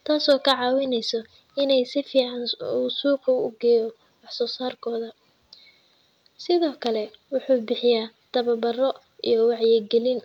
taasoo ka caawisa inay si fiican u suuq geeyaan wax-soo-saarkooda. Sidoo kale, wuxuu bixiyaa tababaro iyo wacyigelin